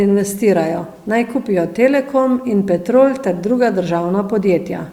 investirajo, naj kupijo Telekom in Petrol ter druga državna podjetja.